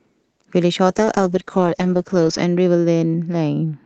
Village Hotel Albert Court Amber Close and Rivervale Lane